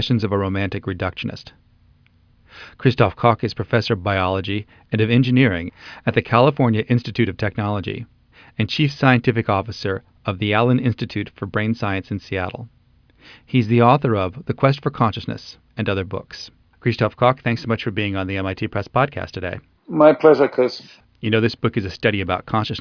of a Romantic Reductionist. Christof Koch is professor of biology and of engineering at the California Institute of Technology and chief scientific officer of the Allen Institute for Brain Science in Seattle. He's the author of The Quest for Consciousness and other books. Christof Koch, thanks so much for being on the MIT Press podcast today. My pleasure, Chris. You know, this book is a study about consciousness,